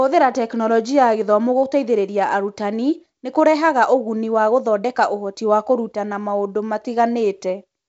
Kũhũthĩra Tekinoronjĩ ya Gĩthomo gũteithĩrĩria arutani nĩ kũrehaga ũguni wa gũthondeka ũhoti wa kũrutana maũndũ matiganĩte.